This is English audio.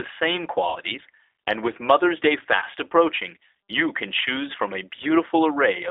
same qualities, and with Mother's Day fast approaching, you can choose from a beautiful array